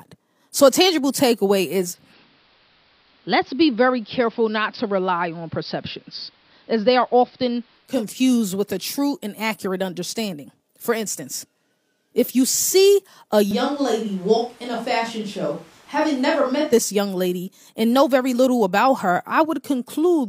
So, a tangible takeaway is let's be very careful not to rely on perceptions as they are often confused with a true and accurate understanding. For instance, if you see a young lady walk in a fashion show, having never met this young lady and know very little about her, I would conclude